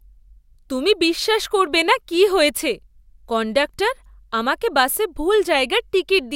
তুমি বিশ্বাস করবে না কি হয়েছে! কন্ডাক্টর আমাকে বাসে ভুল জায়গার টিকিট